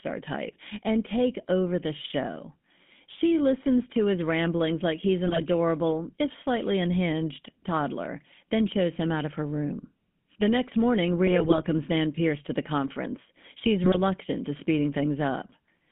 star type, and take over the show. She listens to his ramblings like he's an adorable, if slightly unhinged, toddler, then shows him out of her room. The next morning, Rhea welcomes Nan Pierce to the conference. She's reluctant to speeding things up.